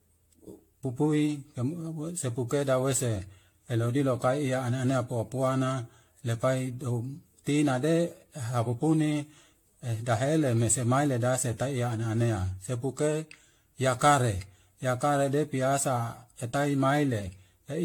Pupu'i, sepuke da wese elo dilo ka'i iya aneanee apo'apo'ana le'pai tu ti'ina de hapupuni dahele mese maile dasetai iya aneanea sepuke ya kare, ya kare depiasa etai maile e